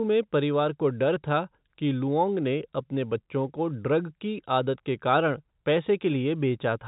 में परिवार को डर था कि लुओंग ने अपने बच्चों को ड्रग की आदत के कारण पैसे के लिए बेचा